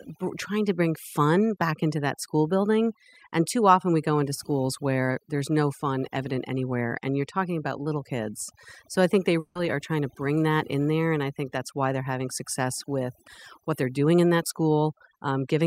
b- trying to bring fun back into that school building. And too often we go into schools where there's no fun evident anywhere. And you're talking about little kids. So I think they really are trying to bring that in there. And I think that's why they're having success with what they're doing in that school, um, giving